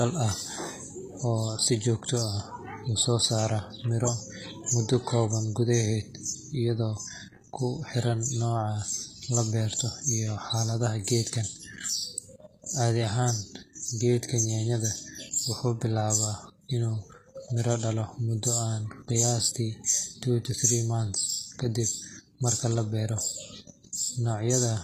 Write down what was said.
ah oo si joogto ah u soo saara miro muddo kooban gudaheed, iyadoo ku xiran nooca la beerto iyo xaaladaha deegaanka. Caadi ahaan, geedka yaanyada wuxuu bilaabaa inuu miro dhalo muddo ah qiyaastii two to three months ka dib marka la beero. Noocyada